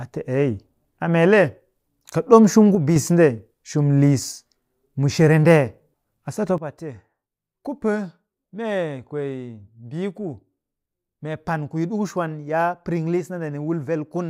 a te ei. A mee le ka ɗom shum ku bis nde, shum liis mushere nde ee? A sat mop a te ku pɨ mee kwee mbii ku, mee pan ku yi ɗiku shwan yi a piring liss na ndeni wul vel kun.